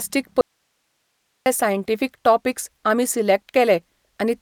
plastic scientific topics आमी select केले आनी